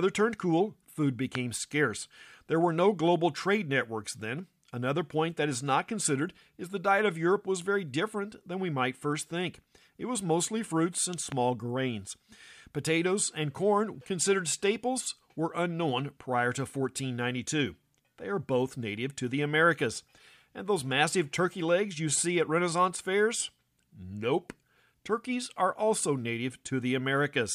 turned cool, food became scarce. There were no global trade networks then. Another point that is not considered is the diet of Europe was very different than we might first think. It was mostly fruits and small grains. Potatoes and corn, considered staples, were unknown prior to 1492. They are both native to the Americas. And those massive turkey legs you see at Renaissance fairs? Nope. Turkeys are also native to the Americas.